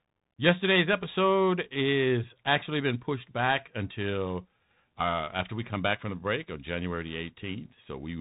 Yesterday's episode is actually been pushed back until uh, after we come back from the break on January the 18th. So we